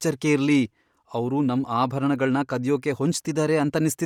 ಎಚ್ಚರ್ಕೆ ಇರ್ಲಿ. ಅವ್ರು ನಮ್ ಆಭರಣಗಳ್ನ ಕದಿಯೋಕೆ ಹೊಂಚ್ತಿದಾರೆ ಅಂತನ್ನಿಸ್ತಿದೆ